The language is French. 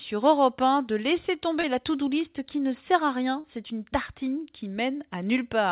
sur Europe 1 de laisser tomber la to-do list qui ne sert à rien, c'est une tartine qui mène à nulle part.